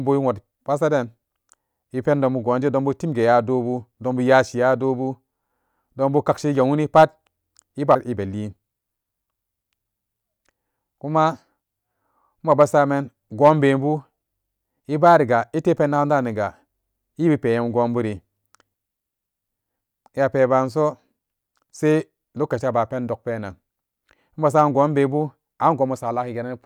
iwont pasaden ipen dombu gunje donmbu gimge yado bu donmbu yashi yadobu donmbu kakshi get wunibu pal iba ibali kuma immaba saman wubebu ibariga a ile penliban da niga iyebi peyem gonburi iya peba so sai loccaci ran aban pe dok penan immu saman gonbe bu and gubu salaki geri